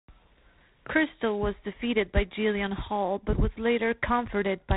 Kristal was defeated by Jillian Hall but was later conforted by